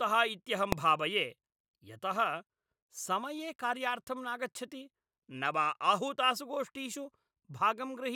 इत्यहं भावये यतः समये कार्यार्थं नागच्छति न वा आहूतासु गोष्ठीषु भागं